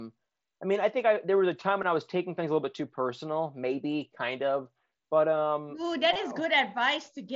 I mean, I think I there was a time when I was taking things a little bit too personal, maybe kind of, but um. Ooh, that is good advice to